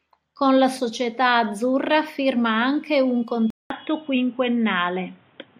Con la società azzurra firma anche un contratto quinquennale.